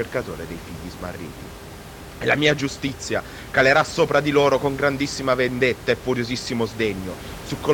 ricercatore dei figli smarriti. E la mia giustizia calerà sopra di loro con grandissima vendetta e furiosissimo sdegno, su